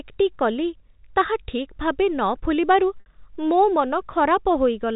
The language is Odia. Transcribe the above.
କେକ୍‌ଟି କଲି ତାହା ଠିକ୍ ଭାବେ ନ ଫୁଲିବାରୁ ମୋ ମନ ଖରାପ ହୋଇଗଲା।